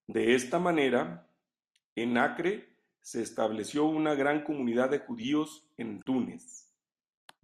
De esta manera, en Acre se estableció una gran comunidad de Judíos en Túnez.